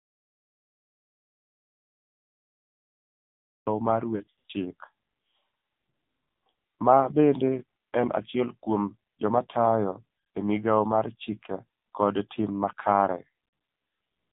mar Weche Chik, ma bende en achiel kuom joma tiyo e Migawo mar Chike kod Tim Makare.